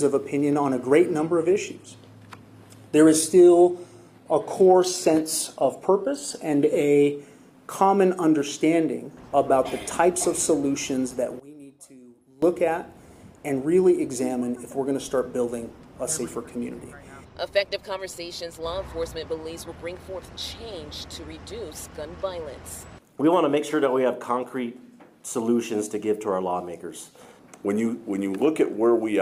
of opinion on a great number of issues, there is still a core sense of purpose and a common understanding about the types of solutions that we need to look at and really examine if we're going to start building a safer community. Effective conversations law enforcement believes will bring forth change to reduce gun violence. We want to make sure that we have concrete solutions to give to our lawmakers. When you, when you look at where we